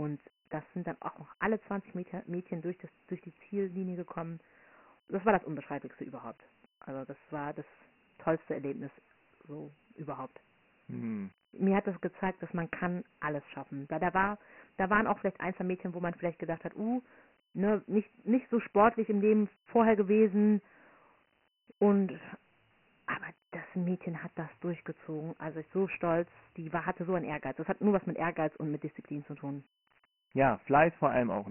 Und das sind dann auch noch alle 20 Meter Mädchen durch, das, durch die Ziellinie gekommen. Das war das Unbeschreiblichste überhaupt. Also das war das tollste Erlebnis so überhaupt. Hm. Mir hat das gezeigt, dass man kann alles schaffen. Weil da war, da waren auch vielleicht ein, zwei Mädchen, wo man vielleicht gedacht hat, uh, ne, nicht, nicht so sportlich im Leben vorher gewesen und aber das Mädchen hat das durchgezogen. Also ich so stolz, die war, hatte so einen Ehrgeiz. Das hat nur was mit Ehrgeiz und mit Disziplin zu tun. Ja, Fleiß vor allem auch,